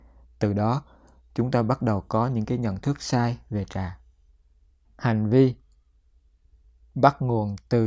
từ đó chúng ta bắt đầu có những cái nhận thức sai về trà hành vi bắt nguồn từ